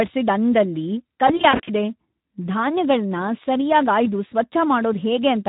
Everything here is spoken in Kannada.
ಬಡ್ಸಿದ್‌ ಅನ್ನದಲ್ಲಿ ಕಲ್ಲ್ ಯಾಕಿದೆ? ಧಾನ್ಯಗಳ್ನ ಸರ್ಯಾಗ್ ‌ಆಯ್ದು ಸ್ವಚ್ಛ ಮಾಡೋದ್ ಹೇಗೆ ಅಂತ